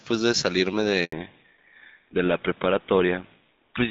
después de salirme de, de la preparatoria, pues ya